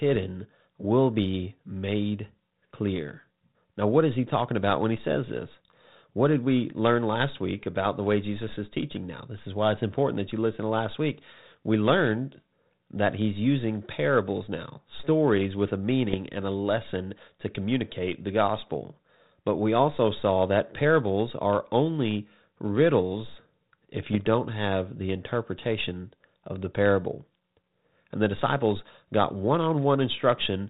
hidden will be made clear. Now, what is he talking about when he says this? What did we learn last week about the way Jesus is teaching now? This is why it's important that you listen to last week. We learned that he's using parables now, stories with a meaning and a lesson to communicate the gospel. But we also saw that parables are only riddles if you don't have the interpretation of the parable. And the disciples got one on one instruction